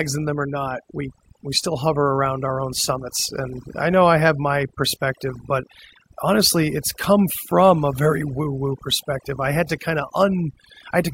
in them or not, we we still hover around our own summits. And I know I have my perspective, but honestly, it's come from a very woo woo perspective. I had to kind of un, I had to